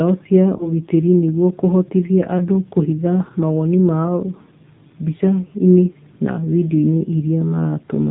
cia ũgitĩri nĩguo kũhotithia andũ kũhitha mawoni mao mbica-inĩ na video-inĩ irĩa maratũma